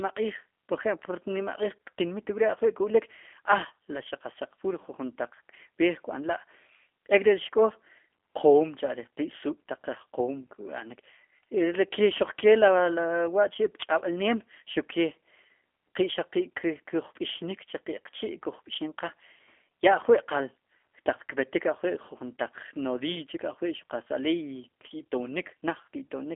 q'iij por ejemplo wu rnimaq'iij qtinmit wu we a la xaq juntaq b'eer kb'anla' ek're ri xk'oo qoom chare' qe'xuuk' taqej qoom kb'anik erili xuqkela' le wa'chi'pch'ob'alneem xuke xaqi' kujb'ixnik cha' qeqchi' kujb'ixnik qal ya ajwi' qal taq kpetik ajwi' taq nodiiy chik ajwi' xuqatz aleeey ki'tonik naaj kitonik